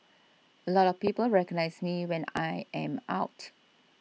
a lot of people recognise me when I am out